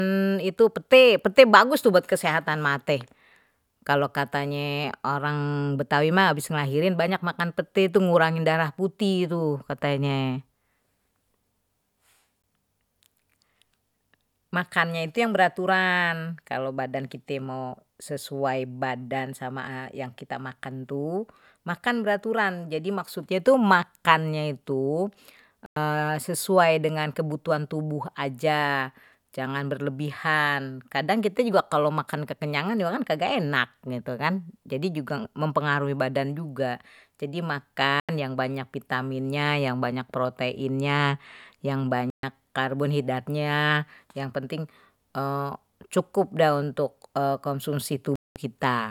itu pete pete bagus tuh buat kesehatan mate kalau katanya orang betawi mah habis ngelahirin banyak makan pete itu ngurangin darah putih itu katanya makannya itu yang beraturan kalau badan kita mau sesuai badan sama yang kita makan tuh, makan beraturan jadi maksudnya itu makannya itu sesuai dengan kebutuhan tubuh aja jangan berlebihan kadang kita juga kalau makan kekenyangan kagak enak gitu kan jadi juga mempengaruhi badan juga jadi makan yang banyak vitaminnya yang banyak proteinnya yang banyak karbohidratnya yang penting cukup dah untuk konsumsi tubuh kita.